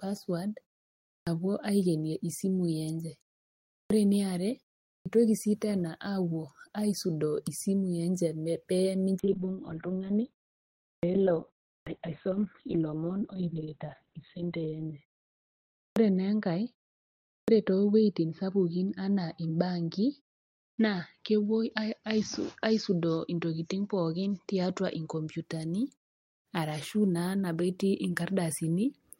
password, naapuo aikenie isimui enye. Ore ene are eitoki sii teena apuo aisudoo isimui enche pee mincho eibung' oltung'ani peelo aisom ilomon oipirita isentei enye, ore naa enkai, ore too inwuetin sapukin anaa imbaanki, naa kepuoi aisudoo intokitin pookin tiatua inkopyutani arashu naa nabo etii inkardasini,